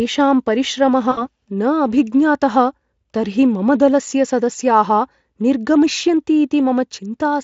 तेषां परिश्रमः न अभिज्ञातः तर्हि मम दलस्य सदस्याः निर्गमिष्यन्तीति मम चिन्ता